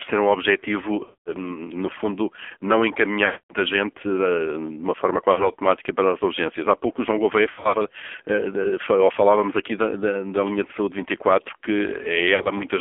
ser um objetivo, no fundo, não encaminhar tanta gente de uma forma quase automática para as urgências. Há pouco o João Gouveia falava, ou falávamos aqui da, da, da linha de saúde 24, que é ela muitas